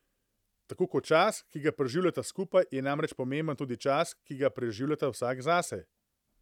Tako kot čas, ki ga preživljata skupaj, je namreč pomemben tudi čas, ki ga preživljata vsak zase.